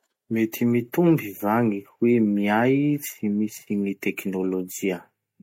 Mety mitomby va gny hoe miay tsy misy gny teknolojia?